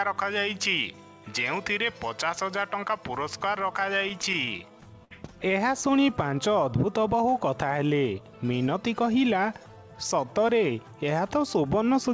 ରଖାଯାଇଛି ଯେଉଁଥିରେ ପଚାଶ ହଜାର ଟଙ୍କା ପୁରସ୍କାର ରଖାଯାଇଛି ଏହା ଶୁଣି ପାଞ୍ଚ ଅଦ୍ଭୁତ ବହୁ କଥା ହେଲେ ମିନତି କହିଲା ସତରେ ଏହା ତ ସୁବର୍ଣ୍ଣ